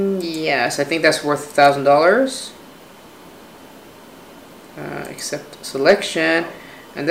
Yes, I think that's worth $1,000. Uh, accept selection. And